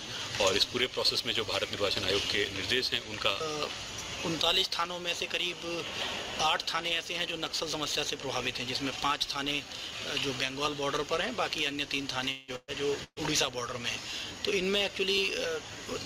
और इस पूरे प्रोसेस में जो भारत निर्वाचन आयोग के निर्देश हैं उनका उनतालीस थानों में से करीब आठ थाने ऐसे हैं जो नक्सल समस्या से प्रभावित हैं जिसमें पाँच थाने जो बंगाल बॉर्डर पर हैं बाकी अन्य तीन थाने जो है जो उड़ीसा बॉर्डर में हैं तो इनमें एक्चुअली